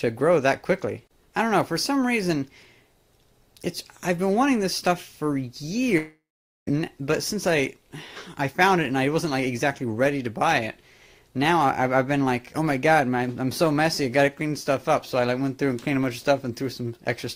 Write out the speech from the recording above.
to grow that quickly. I don't know, for some reason, it's I've been wanting this stuff for years, but since I I found it and I wasn't like exactly ready to buy it, now I've, I've been like, oh my god, my, I'm so messy. I gotta clean stuff up. So I like went through and cleaned a bunch of stuff and threw some extra